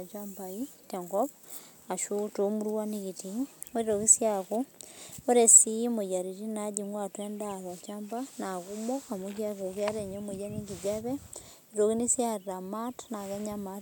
nanyaa ilchambai tenkop ashu too muruan nikitii nitoki sii aku ore moyiaritin najingu atua enda tolchamba na kumok amu keetae ninye emoyian enkijiape neitokini sii ataa maat naa Kenya maat